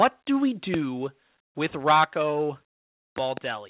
do we do with Rocco Baldelli?